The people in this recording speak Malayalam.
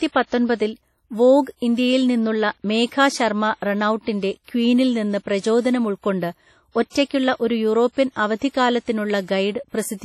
രണ്ടായിരത്തിപത്തൊന്‍പതില്‍, വോഗ് ഇന്ത്യയിൽ നിന്നുള്ള മേഘാ ശർമ്മ റണൗട്ടിന്‍റെ ക്വീനിൽനിന്ന് പ്രചോദനമുൾക്കൊണ്ട് ഒറ്റയ്ക്കുള്ള ഒരു യൂറോപ്യൻ അവധിക്കാലത്തിനുള്ള ഗൈഡ്